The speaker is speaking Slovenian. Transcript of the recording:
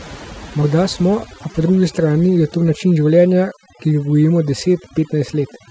Morda smo, a po drugi strani je to način življenja, ki ga gojimo deset, petnajst let.